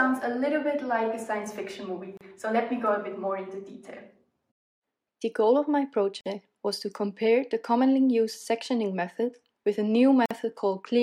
sounds a little bit like a science fiction movie, so let me go a bit more into detail. The goal of my project was to compare the commonly used sectioning method with a new method called